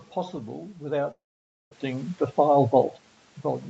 possible without re-encrypting the File Vault volume.